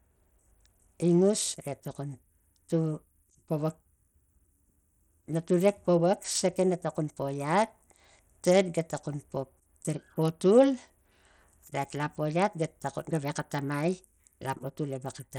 ingusrega tokon to pavak naturek pavak sekan ga takon poiat ted ga tokon potul rait la poiat gavexa tamai lo potul gavexa